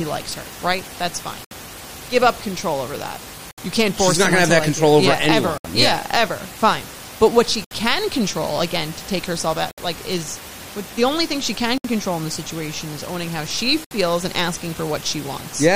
he likes her, right? That's fine. Give up control over that. You can't force. She's not gonna have to that like control you. over yeah, anyone. Ever. Yeah. yeah, ever. Fine. But what she can control, again, to take herself at, like, is what the only thing she can control in the situation is owning how she feels and asking for what she wants.